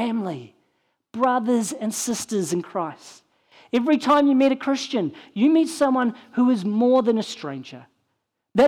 family, brothers and sisters in Christ. Every time you meet a Christian, you meet someone who is more than a stranger. That